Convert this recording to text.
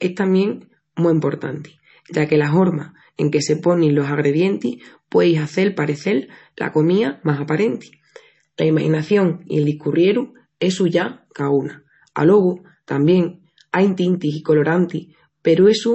es tamién mu emportanti, ya que la horma en que se ponin los agredientis puei hazel parecel la comía más aparenti. La maginación i el discurrieru essu ya caúna. Alogu tamién ain tintis i colorantis peru essu